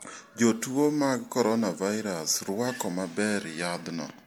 Jotuo mag coronavirus rwako maber yadhno.